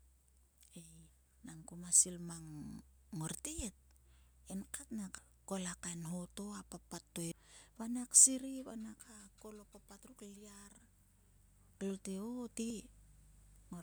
ei. Nang kuma svil mang ngortet enkat naka kol a kain nho to a papat to va nak sirei va naka kol a papat ruk lyar te o te, nor